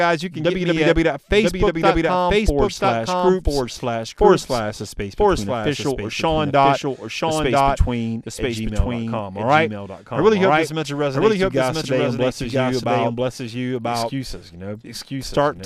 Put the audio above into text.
guys. You can get me at www.facebook.com forward slash groups forward slash the space between official or Sean dot the space between at gmail.com. All right. I really hope this message resonates you guys today and blesses you about excuses. You know,